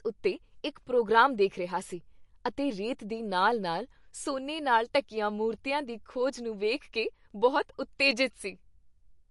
ਉੱਤੇ ਇੱਕ ਪ੍ਰੋਗਰਾਮ ਦੇਖ ਰਿਹਾ ਸੀ ਅਤੇ ਰੇਤ ਦੇ ਨਾਲ ਨਾਲ ਸੋਨੇ ਨਾਲ ਢੱਕੀਆਂ ਮੂਰਤੀਆਂ ਦੀ ਖੋਜ ਨੂੰ ਵੇਖ ਕੇ ਬਹੁਤ ਉਤੇਜਿਤ ਸੀ